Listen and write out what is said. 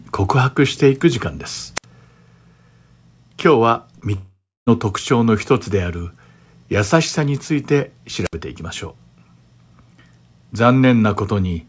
告白していく時間です今日は御の特徴の一つである優しさについて調べていきましょう残念なことに